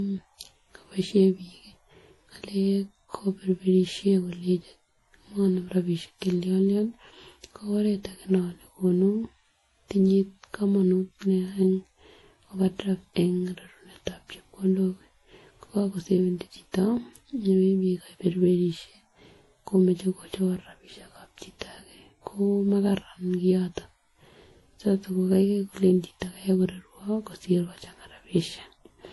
kiboishen bik ngalek koberberishen kolenchi konem rabishek chelione ko oret age non nenyolu ko tinye komonut nia en overdraft en rorunetab chepkondok ko yon kotewendii chito kobokoberberishe komoche kochor rabishekab chito age ko makara kioto sas ko kaigai kilenji chito marorwo kosir kochanga rabishek.